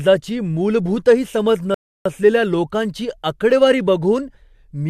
व्याजाची मूलभूतही समज नसलेल्या लोकांची आकडेवारी बघून